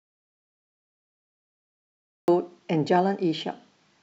Road and Jalan Ishak